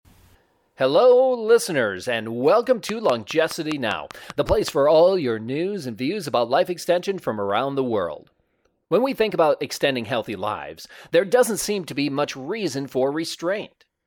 Hello, listeners, and welcome to Longevity Now, the place for all your news and views about life extension from around the world. When we think about extending healthy lives, there doesn't seem to be much reason for restraint.